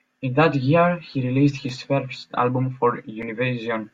In that year, he released his first album for Univision